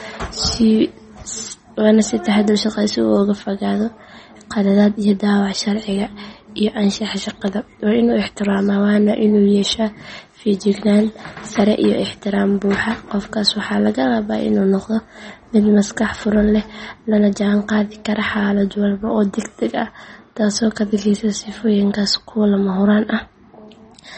si uu uga fogaado khaladaad iyo dhaawac sharciga iyo anshaxa shaqada waa inuu ixtiraamaa waana inuu yeeshaa feejignaan sare iyo ixtiraam buuxa qofkaas waxaa laga rabaa inuu noqdo mid maskax furan leh lana jaanqaadi kara xaalad walba oo degdeg ah taasoo ka dhigaysa sifooyinkaas kuwo lama huraan ah